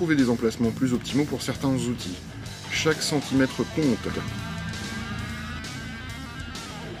trouver des emplacements plus optimaux pour certains outils. Chaque centimètre compte.